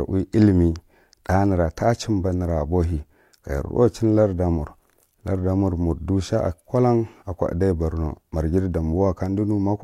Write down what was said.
vwi illimi th’ah nera ta jibba nera abohe kaj raching lard amur, lard amur mur dush amur kolan ako ako idaiy borno marghi danboa madinumakow